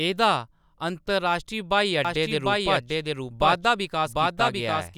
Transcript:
एह्‌‌‌दा अंतरराश्टरी ब्हाई अड्डे दे रूपा च बाद्धा-विकास कीता गेआ ऐ।